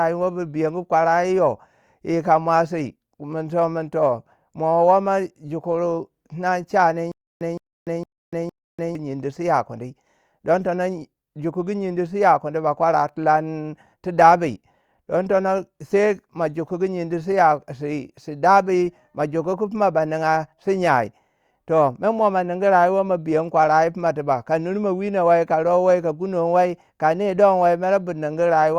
rayuwa bu biku kwarayiro. Yika muasi. mun toh- mun toh. mo wo mo jokiru shani nyendi si ya kwini. don tono jokugi yindi si ya kundi bakwara tilani ti dabui. don tono sai ma jokungu pima nyendi si nyai si. si dabui mo jokungu pima ba ninga si nyai si Toh mer ma ningu rayuwa. mo biyon kwarai pima tiba. Ka nur mo winon wai. ka rub wai. ka kunon wai. ka nyi don wa. Mer bu ningu rayuwa